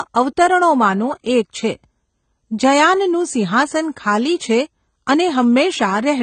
અવતરણોમાંનું એક છે. 'જયાનનું સિંહાસન ખાલી છે અને હંમેશાં